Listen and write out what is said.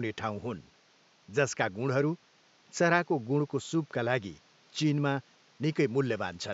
ठाउँ हुन्, जसका गुँडहरू चराको गुँडको सुपका लागि चिनमा निकै मूल्यवान छन्।